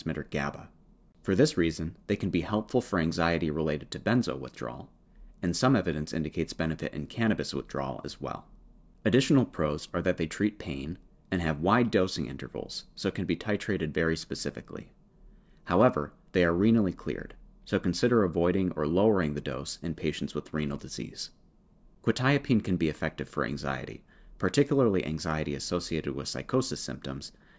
GABA. For this reason, they can be helpful for anxiety related to benzo withdrawal, and some evidence indicates benefit in cannabis withdrawal as well. Additional pros are that they treat pain and have wide dosing intervals, so can be titrated very specifically. However, they are renally cleared, so consider avoiding or lowering the dose in patients with renal disease. Quetiapine can be effective for anxiety, particularly anxiety associated with psychosis symptoms,